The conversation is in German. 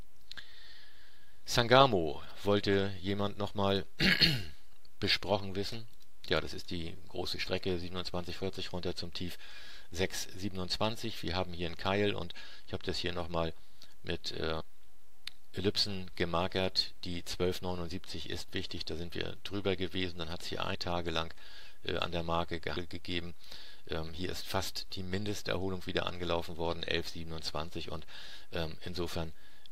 Sangamo wollte jemand nochmal besprochen wissen. Ja, das ist die große Strecke 27,45 runter zum Tief 6,27. Wir haben hier einen Keil und ich habe das hier nochmal mit äh, Ellipsen gemarkert. Die 12,79 ist wichtig, da sind wir drüber gewesen. Dann hat es hier einige Tage lang äh, an der Marke gehakelt gegeben. Ähm, hier ist fast die Mindesterholung wieder angelaufen worden, 11,27 und ähm, insofern